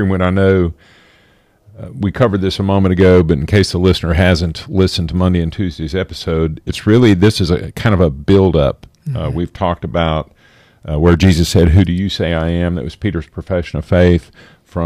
Greenwood, I know uh, we covered this a moment ago, but in case the listener hasn't listened to Monday and Tuesday's episode, it's really this is a kind of a build up. Uh, mm-hmm. Uh, we've talked about uh, where Jesus said, Who do you say I am? That was Peter's profession of faith from